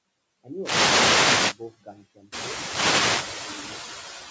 I knew a person who has met both Gan Thiam Poh and Tan Boo Liat